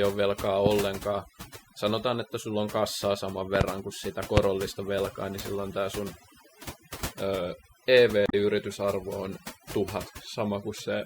ole velkaa ollenkaan, sanotaan, että sulla on kassaa saman verran kuin sitä korollista velkaa, niin silloin tämä sun ö, EV eli yritysarvo on tuhat, sama kuin se